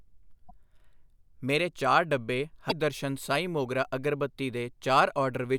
ਮੇਰੇ ਚਾਰ ਡੱਬੇ ਹਰੀ ਦਰਸ਼ਨ ਸਾਈਂ ਮੋਗਰਾ ਅਗਰਬੱਤੀ ਦੇ ਚਾਰ ਆਰਡਰ ਵਿੱਚ